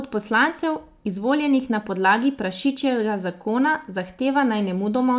Od poslancev, izvoljenih na podlagi prašičjega zakona, zahteva, naj nemudoma